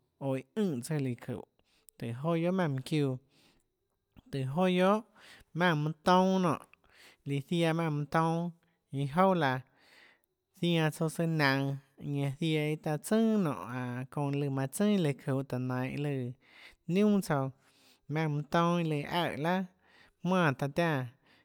tsouã søã naønå ñanã ziaã nonê iâ taã tsønà nonê aå çounã lùã manã tsønà iã çuhå tùhå nainhå lù niunà tsouã maùnã mønã tounâ iã lùã aøè iã laà jmánã taã tiánã